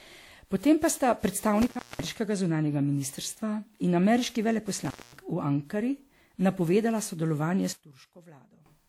Po tem pa sta predstavnika ameriškega zunanjega ministrstva in ameriški veleposlanik v Ankari napovedala sodelovanje s turško vlado.